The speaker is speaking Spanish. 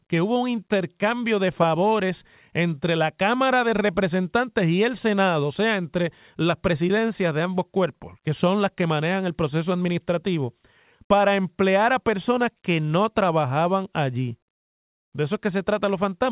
que hubo un intercambio de favores entre la Cámara de Representantes y el Senado, o sea, entre las presidencias de ambos cuerpos, que son las que manejan el proceso administrativo, para emplear a personas que no trabajaban allí. De eso es que se trata los fantasmas,